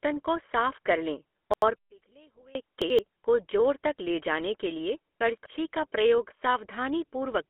को साफ कर लें और पिघले हुऐ के को जोड़ तक ले जाने के लिए कड़छी का प्रयोग सावधानी पूर्वक